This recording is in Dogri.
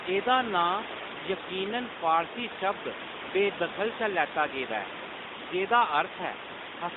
एह्‌‌‌दा नांऽ यकीनन फारसी शब्द बेयदखल शा लैता गेदा ऐ, जेह्‌दा अर्थ ऐ